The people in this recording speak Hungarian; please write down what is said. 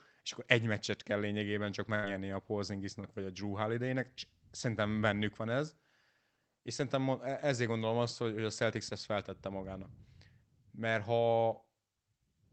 és akkor egy meccset kell lényegében csak megnyerni a Porzingisnak vagy a Drew Holiday-nek, és szerintem bennük van ez és szerintem e- ezért gondolom azt, hogy, hogy a Celtics ezt feltette magának. Mert ha,